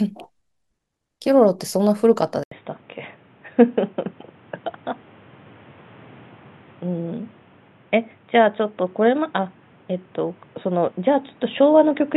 キロロってそんな古かったでしたっけ うん。え、じゃあちょっとこれも、あ、えっと、その、じゃあちょっと昭和の曲